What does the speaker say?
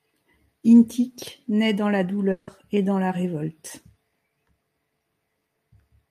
Intik naît dans la douleur et dans la révolte.